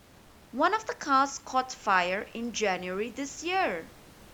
one of the cars caught fire in January this year